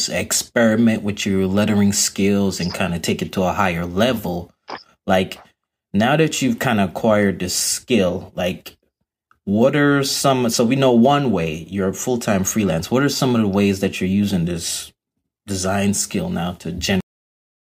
experiment with your lettering skills and kind of take it to a higher level. Like now that you've kind of acquired this skill, like what are some so we know one way you're full-time freelance. What are some of the ways that you're using this design skill now to generate